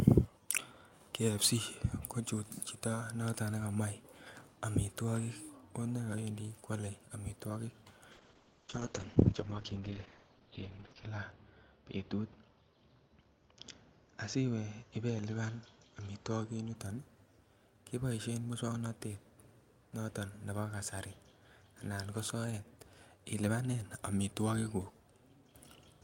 konyor chito noton nekamoe konekawendi koale amituogik choton chemokienge en Kila betut asiwe ibeluban amituakik en yuton keboisien musuaknotet noton nebo kasari anan ko soet ilubanen amituakik kuk